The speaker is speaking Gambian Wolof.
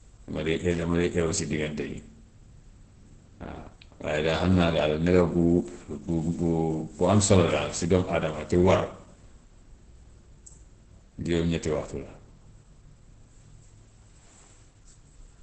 dama dee dama dee eewu si diggante yi waaw. Waaye daa xam naa daal nelaw bu bu bu bu am solo daal si doomu adama te war juróom-ñetti waxtu la.